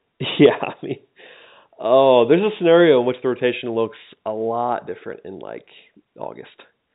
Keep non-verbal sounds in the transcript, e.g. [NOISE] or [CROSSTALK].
[LAUGHS] Yeah, I mean, Oh, there's a scenario in which the rotation looks a lot different in like August.